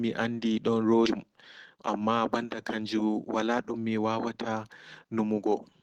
mi andi don roses amma ɓanda kanjum wala dum miwawata numugo.